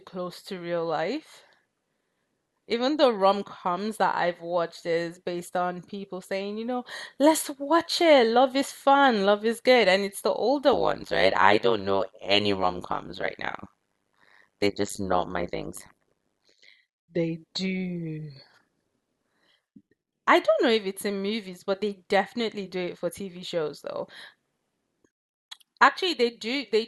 close to real life. Even the rom-coms that I've watched is based on people saying, you know, let's watch it. Love is fun, love is good. And it's the older ones, right? I don't know any rom-coms right now. They're just not my things. They do. I don't know if it's in movies, but they definitely do it for TV shows, though. Actually, they do they